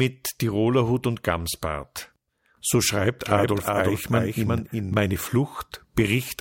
mit Tirolerhut und Gamsbart. So schreibt Adolf Eichmann in Meine Flucht, Bericht